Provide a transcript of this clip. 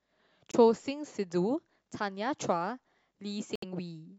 Choor Singh Sidhu Tanya Chua Lee Seng Wee